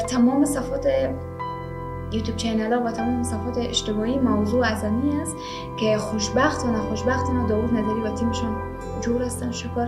تمام صفات یوتیوب چینل ها و تمام صفات اجتماعی موضوع ازمی است که خوشبخت و و داوود نظری و تیمشان جور هستن شکر